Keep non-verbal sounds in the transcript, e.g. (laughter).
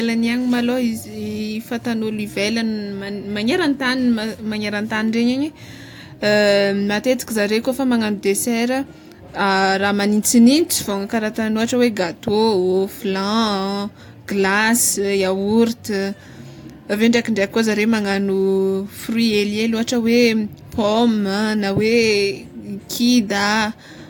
any malôha izy fataon'olo ivelany magnerantany magnerantagny ndregny igny (hesitation) matetiky zare kôfa magnagno desera (hesitation) raha magnintsignintsy fôgna kara ataonao ôhatra hoe gatô, flan, glasy, yaorta, aveo ndraikindraiky fô zareo magnao fruit helihely pomme na hoe kida